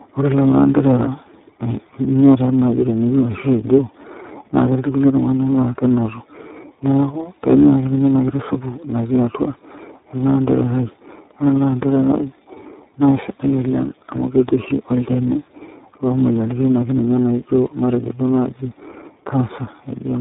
ore loloanderera ninya nai teniyieu keti nkulie tunganak la kenotu neaku kenyae akeenye enakiti supu natii atua olanderai, ore ele andererai na kesidai oleng amu olchani akeenye oomoyiaritin matejo akeenye cancer